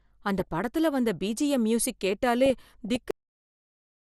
அந்த படத்துல வந்த பிஜிஎம் மியூசிக் கேட்டாலே திக்